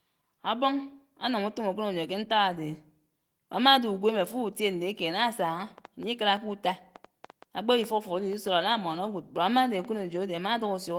Áboñ ánam utom akònòjò ke nták ádegè ámádé ugwemè áfo'uwogu utie ñde ked, án'ásaña àye ikáráke utá, ákpewí ifófóró urusóró árámónó agwòd bot ámáde akònòjò áde ámáduk asuk